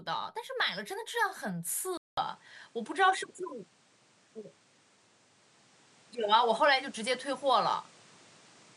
的，但是买了真的质量很次，我不知道是不是有啊，我后来就直接退货了，